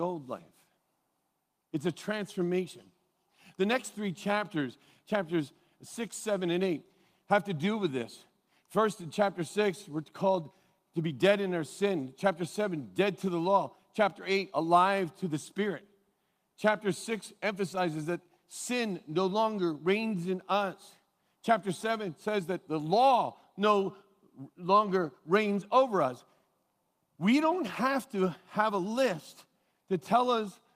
old life. It's a transformation. The next three chapters, chapters six, seven, and eight, have to do with this. First, in chapter six, we're called to be dead in our sin. Chapter seven, dead to the law. Chapter eight, alive to the Spirit. Chapter 6 emphasizes that sin no longer reigns in us. Chapter 7 says that the law no longer reigns over us. We don't have to have a list to tell us